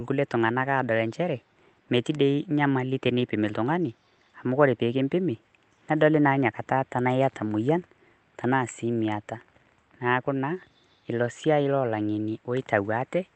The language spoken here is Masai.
irkulie tung'anak adol injere, metii di nyamali teneipimi oltung'ani, amu ore pekimpimi, nedoli na tinakata tenaa yata emoyian, tanaa si miata. Neeku naa, ilo siai lo lang'eni oitau ate,